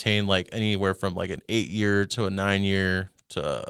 contain like anywhere from like an eight year to a nine year to uh,